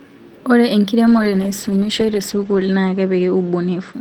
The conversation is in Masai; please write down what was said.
Ore enkiremore nasumishoi tesukul na kepik ubunifu